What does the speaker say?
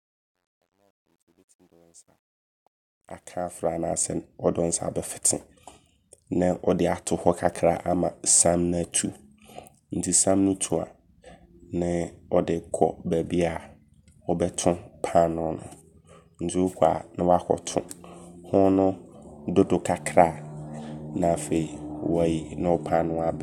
Firi sɛ ɔnnɔɔso nti wobɛtim de wo nsa aka afra anaa sɛ wode nsa afete. Ne wode ato hɔ kakra ama sam no atu. Nti sam no tu a, nee wode kɔ baabia wobɛto paanoo no. Nti wokɔ a ne wakɔto. Hoo no dodo kakra a na afei wayi. Ne wo paanoo no abene